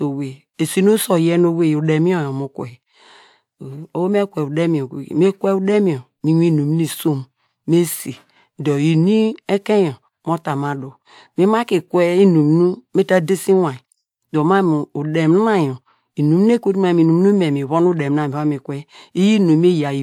owey, esi nu oso oyiye wor udem yor mu kwe oho nu me kwe udem yor goge, mi kwe kwe udem yor mu nu isom mu esi dor ini ekein yor mo ta mu adu, mi ma kei kwe inum nu mi ta dese inwin dor inum mi von udem na miva mi kwe iyi inum nu mi yaw i